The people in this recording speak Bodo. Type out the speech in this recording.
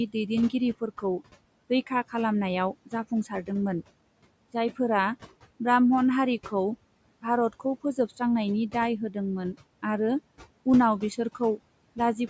दैदेनगिरिफोरखौ रैखा खालामनायाव जाफुंसारदोंमोन, जायफोरा ब्राह्मण हारिखौ भारतखौ फोजोबस्रांनायनि दाय होदोंमोन आरो उनाव बिसोरखौ